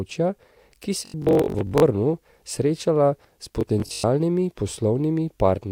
področja, ki se bo v Brnu srečala s potencialnimi poslovnimi partnerji.